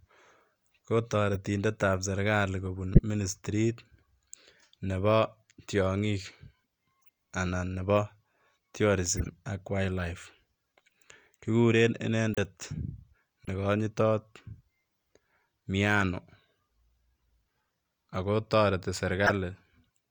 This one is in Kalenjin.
kotoretindetab serkali kobun ministrit tiongik anan nebo Tourism ak Wildlife kikuren inendet negonyitot Miano ako toreti serkali